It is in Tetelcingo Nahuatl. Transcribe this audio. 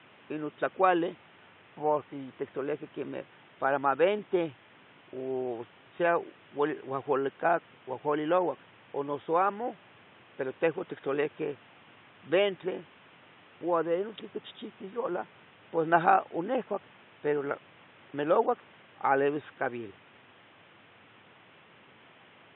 Inon tlacuali porque tictlolihqueh quemeh para mavente, sea nuahualilouan o noso amo, pero tehuan tictlalihqueh ventle, o ventle quichiuchiuqueh yolac naja onicuah milauac alivis ca vielic.